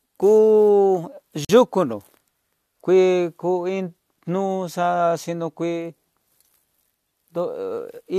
ku xhuyunó kui ku iin nuxaxhí, no kuí no